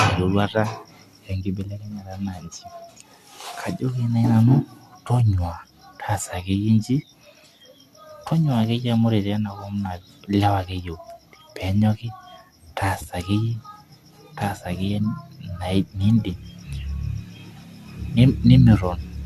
erorauta. enkibelekenyata naaji. ajoki naaji nanu tonyua taasa akeyieyie. tonyua akeyie amu ore ena kop naa ilewa ake eyieu pee entoki. taasa akeyie inidim, nimiton